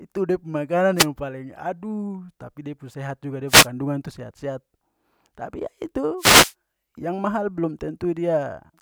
Itu da pu makanan yang paling, aduh, tapi de pu sehat juga, da pu kandungan tu sehat-sehat. Tapi ya itu yang mahal belum tentu dia